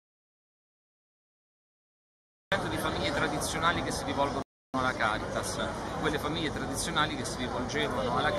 8% di famiglie tradizionali che si rivolgono alla Caritas quelle famiglie tradizionali che si rivolgevano alla